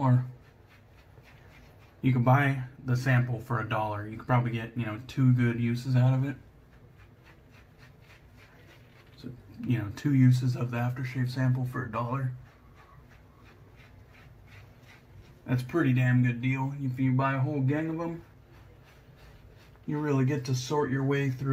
or you could buy the sample for a dollar. You could probably get you know two good uses out of it. So you know two uses of the aftershave sample for a dollar. That's pretty damn good deal. If you buy a whole gang of them, you really get to sort your way through